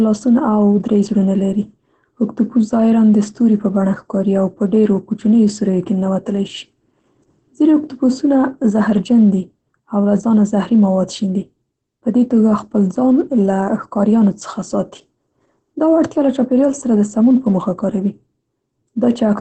لاسونه او درې زړونه لري. اکتوپوس ظاهرا د ستوري په بڼه ښکاري او په ډېرو کوچنیو سورویو کې ننوتلی شي. ځینې اکتوپوسونه زهرجن دي او له ځانه زهري مواد شیندي، په دې توګه خپل ځان له ښکاریانو څخه ساتي. دا وړتیا له چاپېریال سره د سمون په موخه کاروي. دا چې